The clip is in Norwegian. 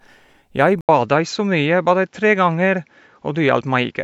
Jeg ba deg så mye, ba deg tre ganger, og du hjalp meg ikke.